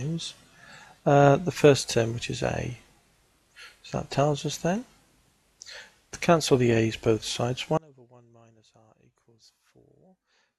uh, the first term, which is A. So that tells us then to cancel the a's both sides, 1 over 1 minus r equals 4.